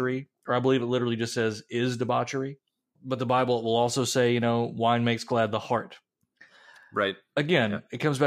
or I believe it literally just says is debauchery but the Bible will also say, you know, wine makes glad the heart. Right. Again, yeah. it comes back